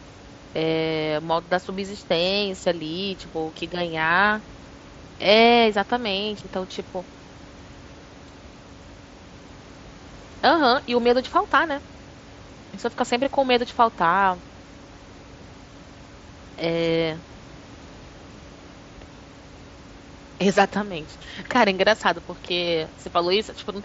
é, modo da subsistência ali, tipo, o que ganhar. É, exatamente. Então, tipo, aham, e o medo de faltar, né? A pessoa fica sempre com medo de faltar. É, exatamente. Cara, é engraçado, porque você falou isso, tipo, não